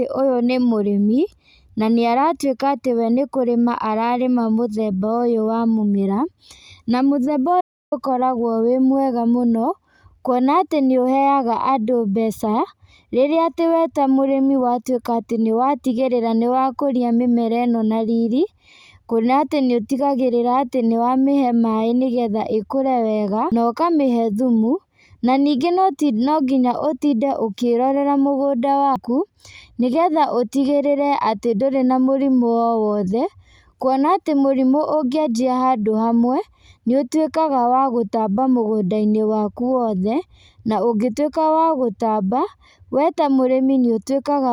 ũyũ nĩ mũrĩmi, na nĩaratuĩka atĩ we nĩkũrĩma ararĩma mũthemba ũyũ wa mũmera, na mũthemba nĩũkoragwo wĩ mwega mũno, kuona atĩ nĩũheaga andũ mbeca, rĩrĩa atĩ we ta mũrĩmi watuĩka atĩ nĩwatigĩrĩra nĩwakũrĩa mĩmera ĩno na riri, kuona atĩ nĩũtigagĩrĩra atĩ nĩwamĩhe maĩ nĩgetha ĩkũre wega, na ũkamĩhe thumu, na ningĩ no nonginya ũtinde ũkĩrorera mũgũnda waku, nĩgetha ũtigĩrĩre atĩ ndũrĩ na mũrimũ o wothe, kuona atĩ mũrimũ ũngĩanjia handũ hamwe, nĩũtuĩkaga wa gũtamba mũgũndainĩ waku wothe, na ũngĩtuĩka wa gũtamba, we ta mũrĩmi nĩũtuĩkaga